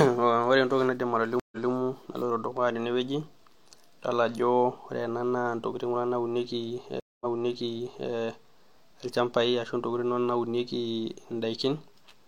Ore entoki naidim atolimu naloito dukuya tenewueji na ore ena na entoki naunieki e lchambai ashu ntokitin naunieki ndakin